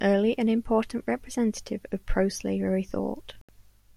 early and important representative of pro-slavery thought.